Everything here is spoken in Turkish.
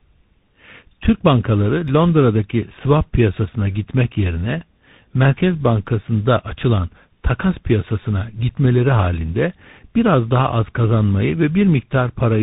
Türk bankaları Londra'daki swap piyasasına gitmek yerine Merkez Bankası'nda açılan takas piyasasına gitmeleri halinde biraz daha az kazanmayı ve bir miktar parayı